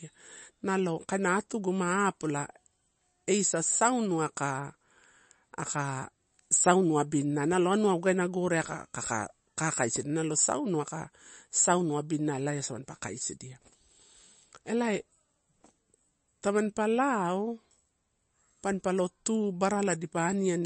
nalo kaina atugu mapola eisa saunua aka, aka saunu abininai nalo anua wagaina anua goreakala kaka kakaisidia nalo sunu aka saunua abininai pa kaisidia. Elae tamanipa lao panpa lo tu barala dipa awani